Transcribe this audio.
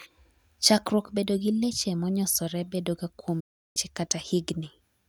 chakruok bedo gi leche monyosore bedo ga kuom dweche kata higni